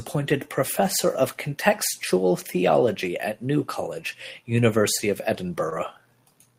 appointed Professor of Contextual Theology at New College, University of Edinburgh.